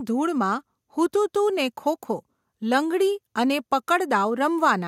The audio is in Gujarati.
ધૂળમાં હુતુતુ ને ખોખો, લંગડી અને પકડદાવ રમવાનાં.